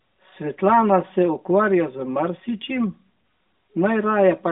Svetlana se ukvarja z marsičim, najraje pa